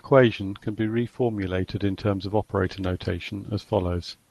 equation can be reformulated in terms of operator notation as follows.